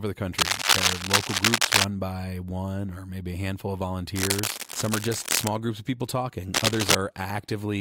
the country. They're local groups run by one or maybe a handful of volunteers. Some are just small groups of people talking. Others are actively